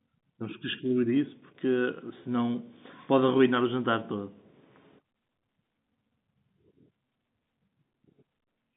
Temos que excluir isso porque senão pode arruinar o jantar todo.